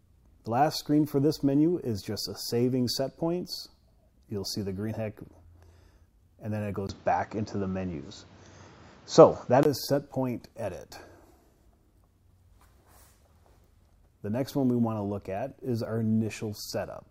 The last screen for this menu is just a saving set points you'll see the Greenheck, and then it goes back into the menus. So that is set point edit. The next one we want to look at is our initial setup.